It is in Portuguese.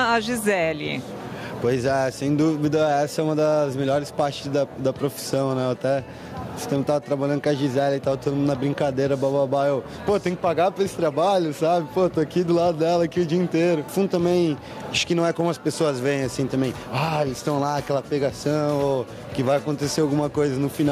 a Gisele. Pois é, sem dúvida, essa é uma das melhores partes da, da profissão, né? Eu até esse tempo tava trabalhando com a Gisele e tal, todo mundo na brincadeira, bababá. Eu, pô, tem que pagar por esse trabalho, sabe? Pô, tô aqui do lado dela aqui o dia inteiro. O fundo também, acho que não é como as pessoas veem, assim, também. Ah, eles estão lá, aquela pegação, ou que vai acontecer alguma coisa. No final